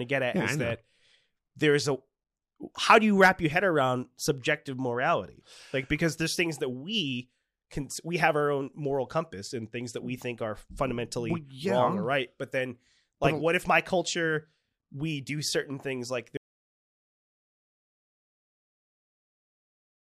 to get at yeah, is that there is a how do you wrap your head around subjective morality? Like because there's things that we we have our own moral compass and things that we think are fundamentally well, yeah. wrong or right. But then, like, but what if my culture we do certain things? Like, culture.